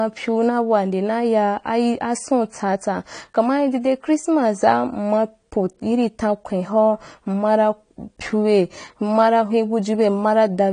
umaspyu na buan nde yaa ayi asuntsa tsaa, kama yiri dede krismasra m mmapo yiri tankwen hoa m mara pyube, m mara hwen bujube, m mmara dabo